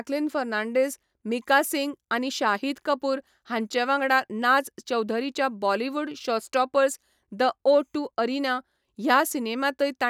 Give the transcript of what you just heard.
Jacqueline Fernandez, Mika Singh आनी शाहिद कपूर हांचे वांगडा नाज चौधरीच्या Bollywood showstoppers 'the O two arena' ह्या सिनेमांतय